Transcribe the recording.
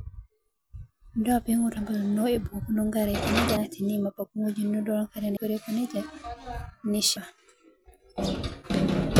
dol tinidol lshamba lino ebukokuno ngare tanaasii tinidol ebukori ngare aikoneja nishipa